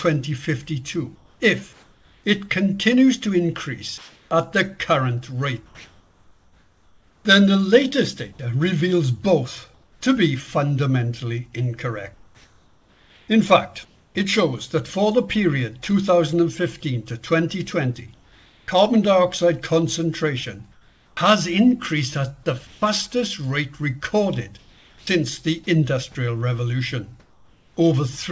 2052 if it continues to increase at the current rate. Then the latest data reveals both to be fundamentally incorrect. In fact, it shows that for the period 2015 to 2020, carbon dioxide concentration has increased at the fastest rate recorded since the Industrial Revolution, over 3